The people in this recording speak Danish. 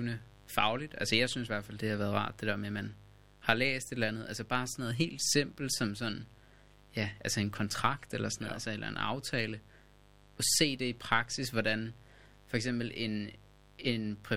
fagligt. Altså jeg synes i hvert fald, det har været rart, det der med, at man har læst et eller andet. Altså bare sådan noget helt simpelt som sådan, ja, altså en kontrakt eller sådan noget, altså, eller en aftale. Og se det i praksis, hvordan for eksempel en, en